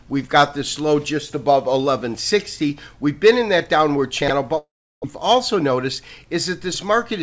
We've got this low just above 1160. We've been in that downward channel, but also noticed is that this market